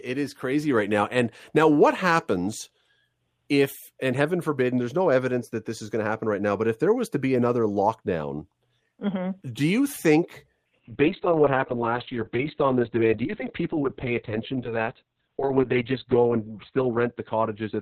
it is crazy right now. And now, what happens if? And heaven forbid, and there's no evidence that this is going to happen right now. But if there was to be another lockdown, mm-hmm. do you think, based on what happened last year, based on this demand, do you think people would pay attention to that? Or would they just go and still rent the cottages that